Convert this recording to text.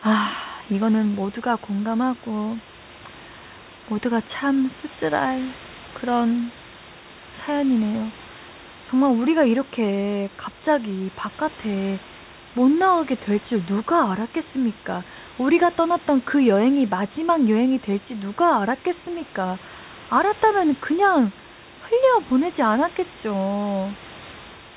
아, 이거는 모두가 공감하고, 모두가 참 씁쓸할 그런 사연이네요. 정말 우리가 이렇게 갑자기 바깥에 못 나가게 될 줄 누가 알았겠습니까? 우리가 떠났던 그 여행이 마지막 여행이 될지 누가 알았겠습니까? 알았다면 그냥 흘려 보내지 않았겠죠.